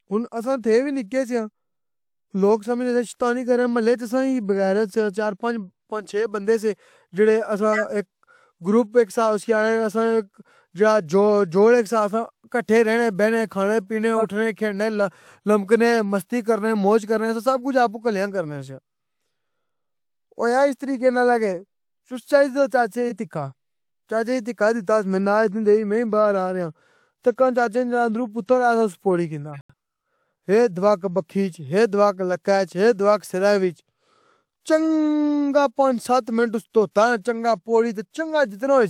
ہن اساں تھے وی نکے سیاں۔ لوک سمجھنے اے شیطانی کرنے محلّے اساں کی بغیرت سے چار پانچ پانچ چھ بندے سہ جیڑے اساں اِک گرپ اِک سہ اُسکی آنے اساں اِک جیڑا جو اِک ساتھ کٹھے رہنے بینے کھانے پینے اُٹھنے کھیڈنے لمکنے مستی کرنے موج کرنے اے سب کج آپوکلیاں کرنے۔ او ایس طریقے نال اے کہ تُسی چائی گینو چاچے کی دھکّا, چاچے کی دھکّا دِتّاس انی دیر اچ میں وی باہر آ ریاں, تکاں چاچے نا جیڑا اندروں پُترآیا سہ اُس پھوڑی کننا۔ ہے دوا کہ بکھی اچ ہے دوا کہ لکاں اچ ہے دوا کہ سراں وچ۔ چنگا پانچ سات منٹ اُس دھوتا یا چنگا پوڑی تہ چنگا جتنا ہوئی